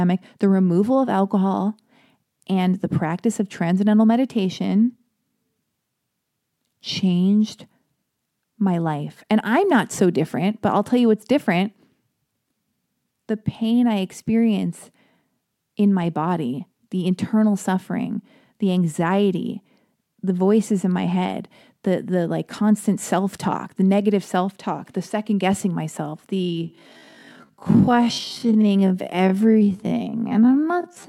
the removal of alcohol and the practice of transcendental meditation changed my life. And I'm not so different, but I'll tell you what's different. The pain I experience in my body, the internal suffering, the anxiety, the voices in my head, the the like constant self-talk, the negative self-talk, the second guessing myself, the questioning of everything. And I'm not